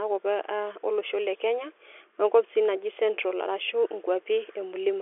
tenakop e olosho lekenya wenkop si naji central arashu nkwapi emulima